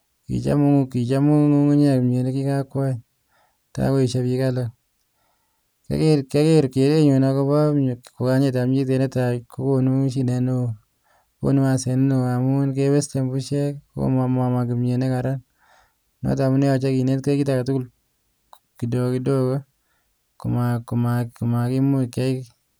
kimnyeet nekimingin